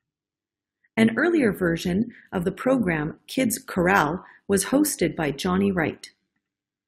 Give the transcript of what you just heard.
An earlier version of the program, "Kids Korral", was hosted by Johnny Wright.